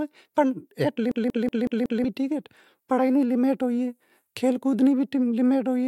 کرے، ایک لمیٹ ہوئے،